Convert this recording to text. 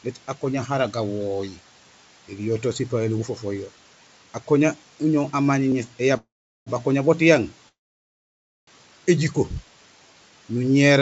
léét akoña hara gawooj, éli yo to sipayoli gufofooy yo. Akoña uñoow amañéén éŋéés akoña boot yang; éciko, nuñérorool